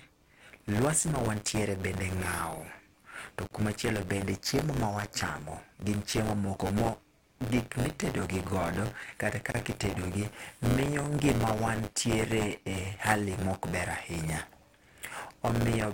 Luasi ma wantiere bende ng'aw, to kumachielo bende chiemo ma wachamo, gin chiemo moko gik ma itedogi godo kitedogi miyo ngima wa nitiere e hali ma ok ber ahinya. Omiyo